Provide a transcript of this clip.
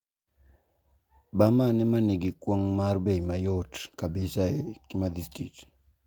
Baa mane manigi kwong' ma bei mayot kabisa kimathi street